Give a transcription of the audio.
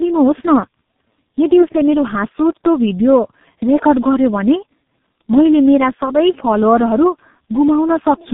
नदिनुहोस् न । यदि उसले मेरो हाँसउठ्दो भिडियो रेकर्ड गऱ्यो भने, मैले मेरा सबै फलोअरहरू गुमाउन सक्छु।